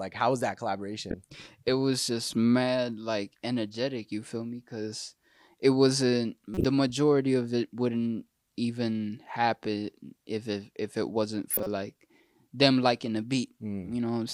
Like, how was that collaboration? It was just mad, like energetic. You feel me? Because it wasn't the majority of it wouldn't even happen if if if it wasn't for like them liking the beat. Mm. You know what I'm